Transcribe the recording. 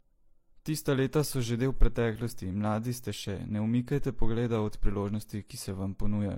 Tista leta so že del preteklosti, mladi ste še, ne umikajte pogleda od priložnosti, ki se vam ponujajo!